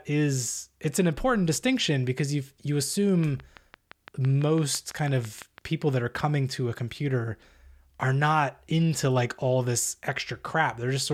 is it's an important distinction because you you assume most kind of people that are coming to a computer are not into like all this extra crap. They're just